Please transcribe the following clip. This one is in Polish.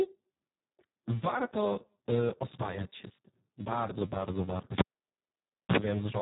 warto y, oswajać się z tym. Bardzo, bardzo warto rozmawiałem z żoną